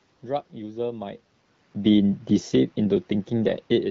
drug users might be deceived into thinking that IT is